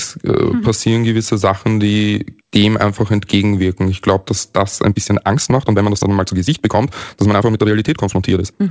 äh, mhm. passieren gewisse Sachen, die dem einfach entgegenwirken. Ich glaube, dass das ein bisschen Angst macht und wenn man das dann mal zu Gesicht bekommt, dass man einfach mit der Realität konfrontiert ist. Mhm.